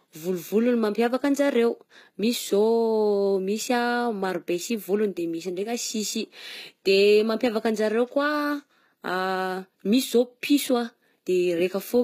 volovolony no mampiavaka anjareo, misy zao misy a maro be sy volony de ndraiky sisy de mampiavaka anjareo koa: misy zao piso raika